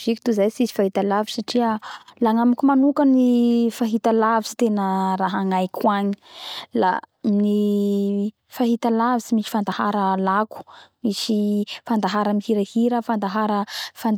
mozika toy izay tsisy fahita lavitsy satria la agnamiko manoka ny fahita lavitsy rahatenaagnaiko agny la ny fahita lavitsy misy fandahara lako misy fandahara mihirahira fandahara